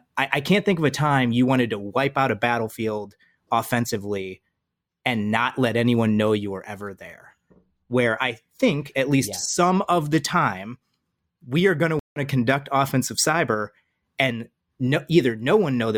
I, I can't think of a time you wanted to wipe out a battlefield offensively and not let anyone know you were ever there. Where I think, at least yes. some of the time, we are going to to conduct offensive cyber and no, either no one know that